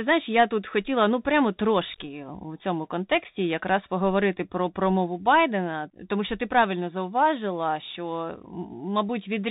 знаєш, я тут хотіла ну прямо трошки у цьому контексті якраз поговорити про промову Байдена, тому що ти правильно зауважила, що, мабуть,